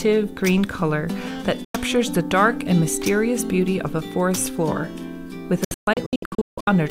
green color that captures the dark and mysterious beauty of a forest floor. With a slightly cool